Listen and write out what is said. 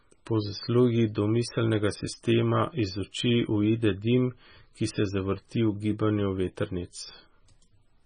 Po zaslugi domiselnega sistema iz oči uide dim, ki se zavrti v gibanju vetrnic.